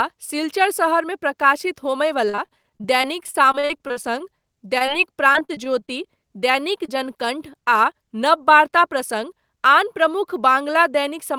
सिलचर शहरमे प्रकाशित होमय बला दैनिक सामयिक प्रसङ्ग, दैनिक प्रान्तोज्योति, दैनिक जनकण्ठ आ नबबार्ता प्रसङ्ग आन प्रमुख बांग्ला दैनिक